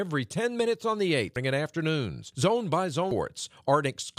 every 10 minutes on the 8s, morning and afternoons. Zone by zone reports are an